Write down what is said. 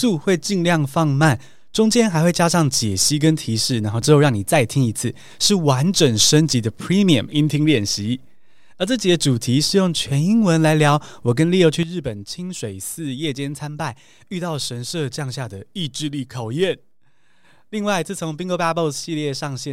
速会尽量放慢，中间还会加上解析跟提示，然后之后让你再听一次，是完整升级的 Premium 音听练习。而这集的主题是用全英文来聊我跟 Leo 去日本清水寺夜间参拜，遇到神社降下的意志力考验。另外，自从 Bingo Bubbles 系列上线